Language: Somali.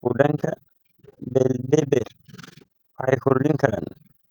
Khudaanka bell pepper waxay kordhin karaan